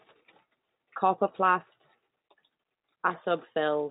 Corpoplast, Asbofill,